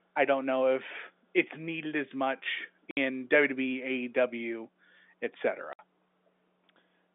I don't know if it's needed as much in WWE, AEW, etc.